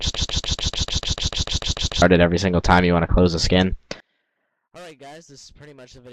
it every single time you want to close the skin. Alright guys, this is pretty much the